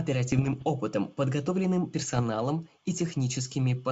оперативным опытом, подготовленным персоналом и техническими